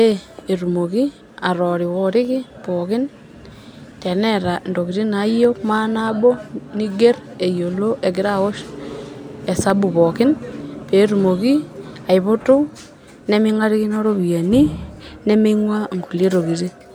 etumoki otoworioriki pookin. teneeta ntokitin naayieu maanabo niger eyieolo egira aosh hesabu pookin petumoki aiputu nemingarikino iropiyiani nemingwaa nkulie tokitin.